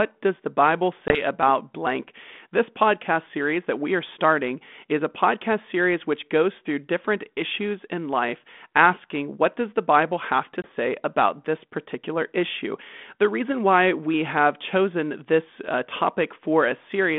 Does the Bible Say About Blank? This podcast series that we are starting is a podcast series which goes through different issues in life, asking what does the Bible have to say about this particular issue. The reason why we have chosen this uh, topic for a series